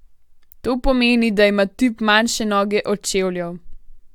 To pomeni, da ima tip manjše noge od čevljev.